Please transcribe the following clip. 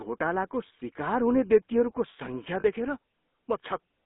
घोटालाको सिकार हुने व्यक्तिहरूको सङ्ख्या देखेर म छक्क